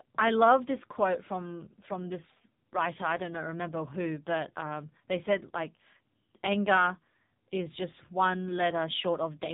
I love this quote from from this writer. I don't know, remember who, but um, they said like, anger is just one letter short of